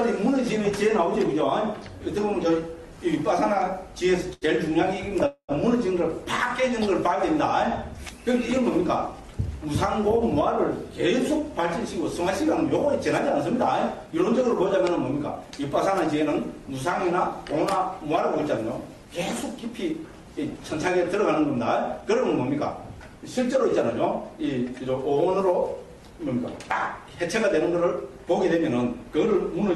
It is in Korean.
무너지는 지혜 나오죠. 그죠? 어떻게 보면 저이 바사나 지에서 제일 중요한 게 이겁니다. 무너진 걸, 팍 깨지는 걸 봐야 된다그런 이게 뭡니까? 무상고 무화를 계속 발전시키고 승화시키는 요거에 지나지 않습니다. 이론적으로 보자면 뭡니까? 이 바사나 지에는 무상이나 고나 무화를보 있잖아요. 계속 깊이 천착에 들어가는 겁니다. 그러면 뭡니까? 실제로 있잖아요. 이, 이 오원으로 뭡니까? 딱 해체가 되는 것을 보게 되면은 그거를